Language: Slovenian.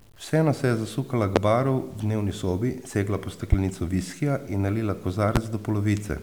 Vseeno se je zasukala k baru v dnevni sobi, segla po steklenico viskija in nalila kozarec do polovice.